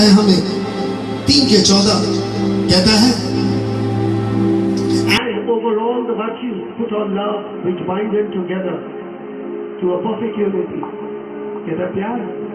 है हमें तीन के चौदह कहता है and over all the virtues put love which bind bind them together to a perfect प्यार